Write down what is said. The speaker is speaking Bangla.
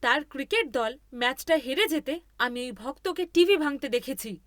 তার ক্রিকেট দল ম্যাচটা হেরে যেতে আমি ওই ভক্তকে টিভি ভাঙতে দেখেছি!